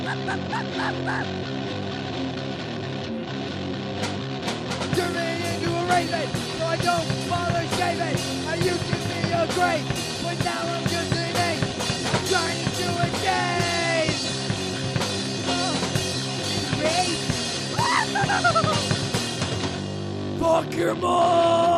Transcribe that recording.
Turn me into a raven, so I don't baby, and you give me your grace. But now I'm just leaving, I'm trying to escape. Oh, it's Fuck your mom!